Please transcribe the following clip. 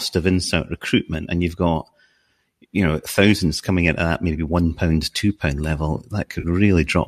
of insert recruitment, and you've got you know thousands coming in at that maybe one pound, two pound level, that can really drop